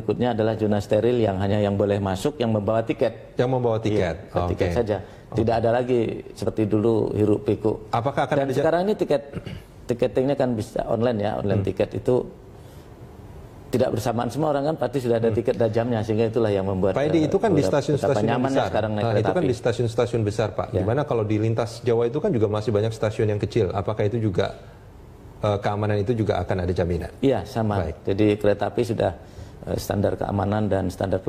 berikutnya adalah zona steril yang hanya yang boleh masuk yang membawa tiket. Yang membawa iya, tiket. Iya, oh, tiket okay. saja. Okay. Tidak ada lagi seperti dulu hiruk pikuk. Apakah akan Dan sekarang ini tiket tiketingnya kan bisa online ya, online hmm. tiket itu tidak bersamaan semua orang kan pasti sudah ada hmm. tiket dan jamnya sehingga itulah yang membuat Pak Edi eh, itu kan di stasiun-stasiun ya besar. Sekarang naik uh, itu kan di stasiun-stasiun besar Pak. Ya. Dimana kalau di lintas Jawa itu kan juga masih banyak stasiun yang kecil. Apakah itu juga uh, keamanan itu juga akan ada jaminan? Iya sama. Baik. Jadi kereta api sudah uh, standar keamanan dan standar